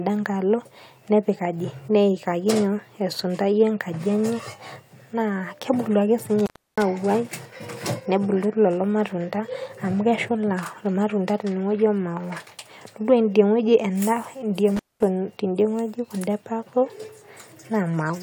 neikaki esundai enkaji enya na kebulu akesinye inamauai amu keshula irmashungwa omaua tadua inamwisho na maua